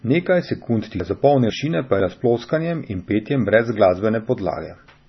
Nekaj sekund tišine pa je zapolnila s ploskanjem in petjem brez glasbene podlage.